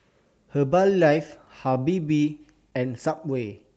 Herbalife Habibie and Subway